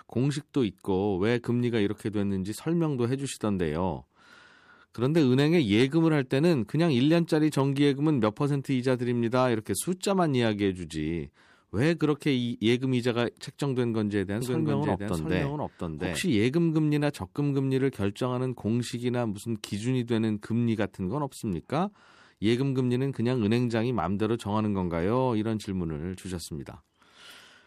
공식도 있고 왜 금리가 이렇게 됐는지 설명도 해 주시던데요. 그런데 은행에 예금을 할 때는 그냥 1년짜리 정기예금은 몇 퍼센트 이자 드립니다. 이렇게 숫자만 이야기해 주지. 왜 그렇게 이 예금 이자가 책정된 건지에 대한 설명은 없던데 혹시 예금 금리나 적금 금리를 결정하는 공식이나 무슨 기준이 되는 금리 같은 건 없습니까? 예금 금리는 그냥 은행장이 마음대로 정하는 건가요? 이런 질문을 주셨습니다.